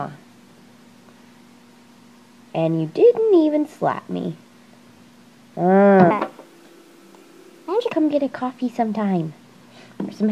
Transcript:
And you didn't even slap me. Uh. Why don't you come get a coffee sometime? Or some